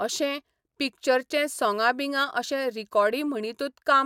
अशें, पिक्चरचें सोंगां बिंगां अशें रिकॉडी म्हणितूत काम